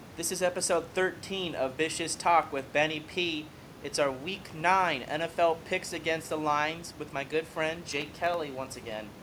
This is episode 13 of Vicious Talk with Benny P. It's our week 9 NFL picks against the lines with my good friend Jake Kelly once again.